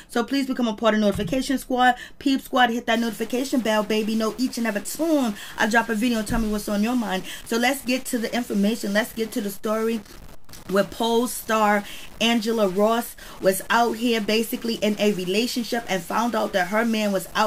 So please become a part of Notification Squad. Peep Squad, hit that notification bell, baby. Know each and every time I drop a video tell me what's on your mind. So let's get to the information. Let's get to the story where Pose star Angela Ross was out here basically in a relationship and found out that her man was out